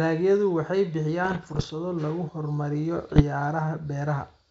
Dalagyadu waxay bixiyaan fursado lagu horumariyo ciyaaraha beeraha.